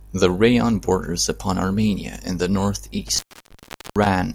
The rayon borders upon Armenia in the North-East, Iran